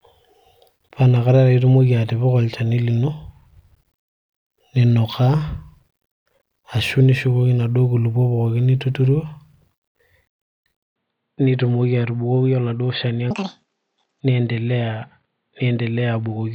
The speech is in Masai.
paa inakata taa itumoki atipika olchani lino ninukaa ashu nishukoki inaduo kulupuok pookin nituturuo nitumoki arubukoki oladuo shani enkare ni endelea abukoki